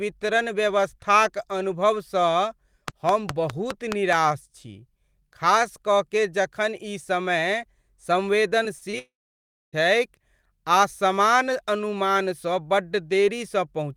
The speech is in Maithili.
वितरण व्यवस्था क अनुभव स हम बहुत निराश छी खास क के जखन इ समय संवेदनशील छैकआ सामान अनुमान स बड्ड देरी स